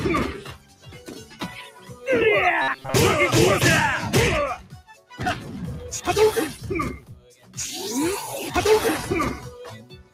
Keep it There's no